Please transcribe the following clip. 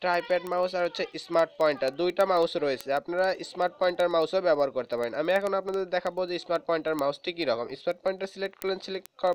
ট্রাইপ্যাড mouse আর হচ্ছে smart pointer দুইটা mouse রয়েছে আপনারা স্মার্ট পয়েন্টার মাউসও ব্যবহার করতে পারেন আমি এখন আপনাদের দেখাবো যে স্মার্ট পয়েন্টার মাউসটি কীরকম স্মার্ট পয়েন্টার সিলেক্ট করলেন সিলেক্ট করার